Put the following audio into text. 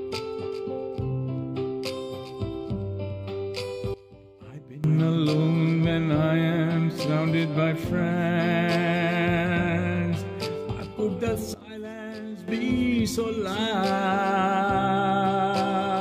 I've been alone and I am surrounded by friends. Why could the silence be so loud?